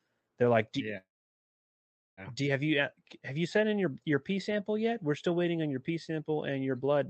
They're like, do, yeah. do have you uh, have you sent in your your pee sample yet? We're still waiting on your pee sample and your blood,